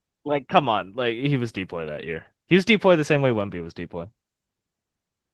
Like, come on. Like he was depoy that year. He was depoy the same way Wemby was depoy.